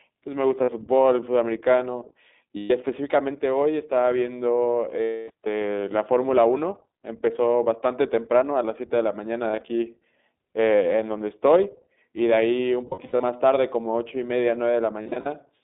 Pues me gusta fútbol, el fútbol americano. Y específicamente hoy estaba viendo este, la Fórmula uno Empezó bastante temprano, a las 7 de la mañana de aquí eh, en donde estoy. Y de ahí un poquito más tarde, como ocho y media, nueve de la mañana,